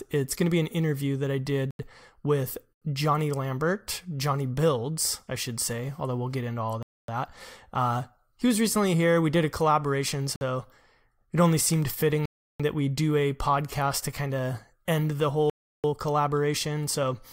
it's going to be an interview that I did with Jonny Lambert, Jonny Builds, I should say, although we'll get into all that. Uh, he was recently here. We did a collaboration, so it only seemed fitting that we do a podcast to kind of end the whole collaboration. So